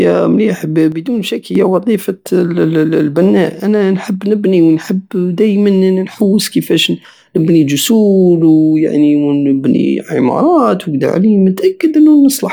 فيها مليح بدون شك هي وظيفة البناء انا نحب نبني ونحب دايمن نحوس كيفاش نبني جسور ويعني ونبني عمارات دعم- متاكد انو نصلح